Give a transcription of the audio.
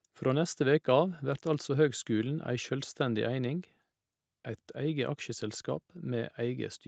Frå neste veke av vert altså høgskulen ei sjølvstendig eining, eit eige aksjeselskap med eige